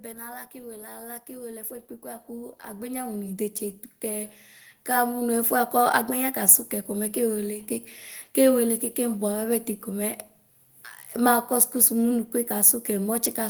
ivi naɣla kɛdʋɛba naɣla kewele ɛfʋɛdɩ kpekpe kegbe mʋnʋ idetse tʋkɛ kamʋ ɩdetsi etikɛ keke kewele bʋa mɛte komɛ makɔ sʋ mʋ ʋnʋkʋ